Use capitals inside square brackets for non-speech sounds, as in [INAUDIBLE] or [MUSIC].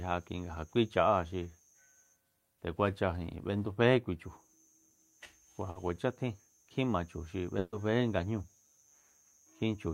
ja kui nga ja kui cha'áa xi nde kuacha b'enduféjí kui [NOISE] chu ku ja kuacha tjin kjinma chu xi b'enduféji nga jnúu tjin chu